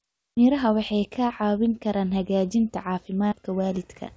Miraha waxay kaa caawin karaan hagaajinta caafimaadka waalidka.